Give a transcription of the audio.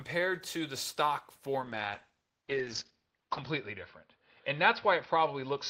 compared to the stock format is completely different. And that's why it probably looks